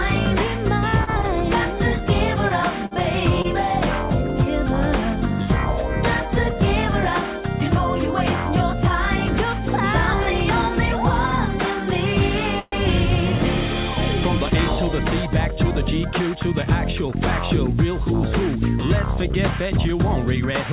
mine. Be mine. Got to give her up, baby. Give her up. Got to give her up. You know you're wasting your time. Your time. I'm the only one From the A to the C, back the GQ to the actual factual real who's who. Let's forget that you won't regret.